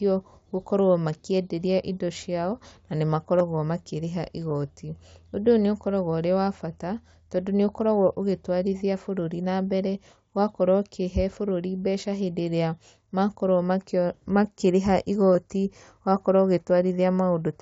gũkorwo makĩenderia indo ciao, na nĩ makoragwo makĩrĩha igooti. Ũndũ ũyũ nĩ ũkoragwo ũrĩ wa bata, tondũ nĩ ũkoragwo ũgĩtwarithia bũrũri nambere, ũgakorwo ũkĩhe bũrũri mbeca hĩndĩ ĩrĩa makorwo makĩrĩha igoti, ũgakorwo ũgĩtwarithia maũndũ ta